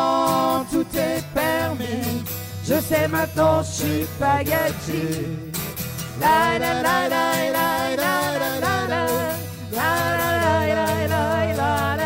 vent, tout est permis. Je sais maintenant, je suis pas La La la la la la la la